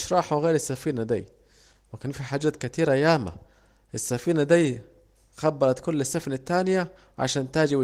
راحوا غير السفينة دي، وكان في حاجات ياما، السفينة دي خبرت كل السفن التانية عشان تاجي